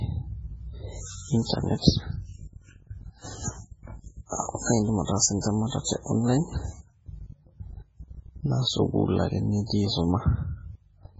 internet eeku naai iindim ataasa entemata te online naa sukuul ake nitii aisuma